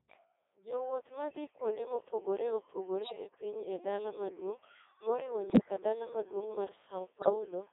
Jowuoth ma dhi kuonde mopogore opogore e piny e dala maduong, moriwo nyaka dala maduong ' mar Săo Paulo,